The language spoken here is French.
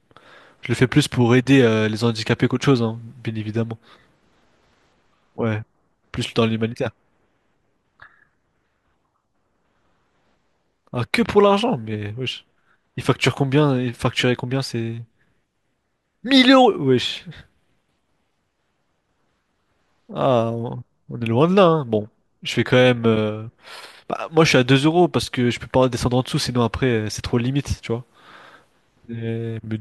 Je le fais plus pour aider euh, les handicapés qu'autre chose, hein, bien évidemment. Ouais, plus dans l'humanitaire. Ah, que pour l'argent, mais wesh. Ils facturent combien? Ils facturaient combien? C'est 1000 euros, wesh. Ah, on est loin de là, hein. Bon, je fais quand même. euh, Bah, moi, je suis à 2 euros parce que je peux pas descendre en dessous, sinon après, euh, c'est trop limite, tu vois. Et- mais